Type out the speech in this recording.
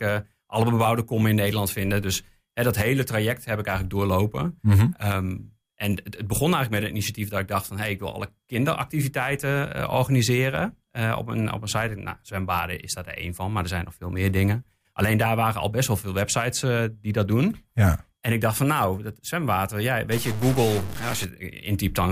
ik alle bebouwde kom in Nederland vinden? Dus dat hele traject heb ik eigenlijk doorlopen. Mhm. Ehm, en het, begon eigenlijk met een initiatief dat ik dacht van... hé, hey, ik wil alle kinderactiviteiten eh, organiseren eh, op, een, op een site. Nou, zwembaden is daar één van, maar er zijn nog veel meer dingen. Alleen daar waren al best wel veel websites eh, die dat doen. Ja. En ik dacht van nou, dat zwemwater, ja, weet je, Google... Hè, als je het intypt dan